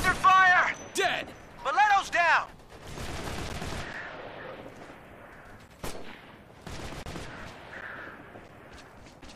under fire. Dead. Boletto's down.